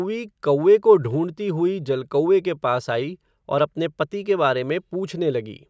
कौवी कौवे को ढूंढती हुई जलकौवे के पास आई, और अपने पति के बारे में पूछने लगी.